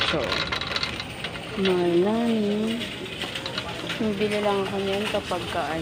Mahal namin. Bili lang ako niyan kapag ano,